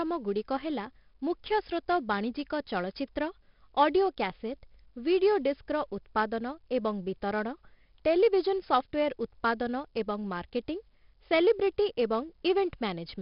କାର୍ଯ୍ୟକ୍ରମଗୁଡ଼ିକ ହେଲା ମୁଖ୍ୟ ସ୍ରୋତ ବାଣିଜ୍ୟିକ ଚଳଚ୍ଚିତ୍ର, ଅଡିଓ କ୍ୟାସେଟ୍, ଭିଡିଓ ଡିସ୍କର ଉତ୍ପାଦନ ଏବଂ ବିତରଣ, ଟେଲିଭିଜନ୍ ସଫ୍ଟୱେର୍ ଉତ୍ପାଦନ ଏବଂ ମାର୍କେଟିଂ, ସେଲିବ୍ରିଟି ଏବଂ ଇଭେଣ୍ଟ ମ୍ୟାନେଜମେଣ୍ଟ